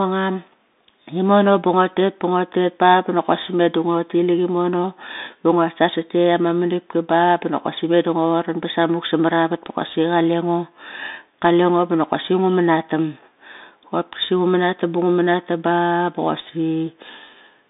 mavangam imono ba ngua tet bo ngo tet ba bonokosi meda ngo tilak imono va nguasask ketk ama manapki ba, ba nokosi meda ngo ran ba samuk samdravat bosi qalengo. Kalengo bonokopsi ngu manatam. Qopsi ngu manatam ba ngu manatam ba bosi